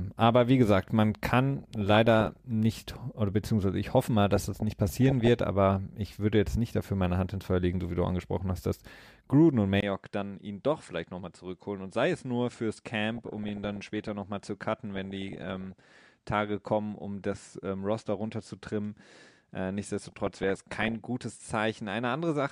aber wie gesagt, man kann leider nicht, oder beziehungsweise ich hoffe mal, dass das nicht passieren wird, aber ich würde jetzt nicht dafür meine Hand ins Feuer legen, so wie du angesprochen hast, dass Gruden und Mayock dann ihn doch vielleicht nochmal zurückholen und sei es nur fürs Camp, um ihn dann später nochmal zu cutten, wenn die ähm, Tage kommen, um das ähm, Roster runterzutrimmen. Äh, nichtsdestotrotz wäre es kein gutes Zeichen. Eine andere Sache,